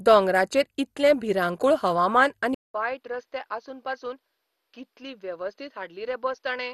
दोंगरांचेर इतलें भिरांकूळ हवामान आनी वायट रस्ते आसून पासून कितली वेवस्थीत हाडली रे बस ताणे.